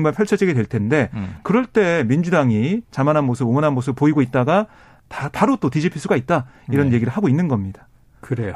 펼쳐지게 될 텐데 음. 그럴 때 민주당이 자만한 모습, 오만한 모습 보이고 있다가 다, 바로 또 뒤집힐 수가 있다 이런 네. 얘기를 하고 있는 겁니다. 그래요.